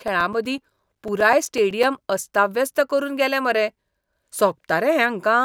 खेळांमोगी पुराय स्टेडियम अस्ताव्यस्त करून गेले मरे. सोबता रे हें हांकां?